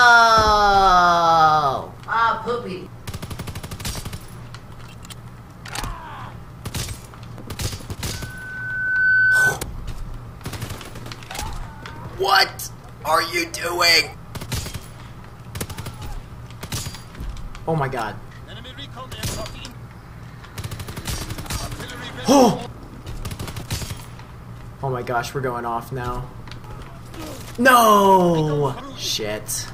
Ah, poopy. what are you doing? Oh my god. Oh! Oh my gosh, we're going off now. No! Shit.